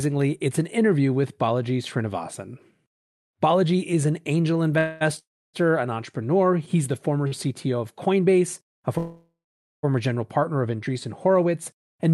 it's an interview with Balaji Srinivasan. Balaji is an angel investor, an entrepreneur. He's the former CTO of Coinbase, a former general partner of Andreessen Horowitz, and